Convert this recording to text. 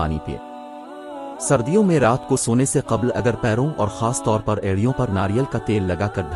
पानी पिए सर्दियों में रात को सोने से कबल अगर पैरों और खास तौर पर एड़ियों पर नारियल का तेल लगाकर